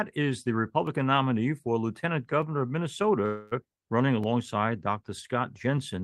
is the Republican nominee for Lieutenant Governor of Minnesota, running alongside Dr. Scott Jensen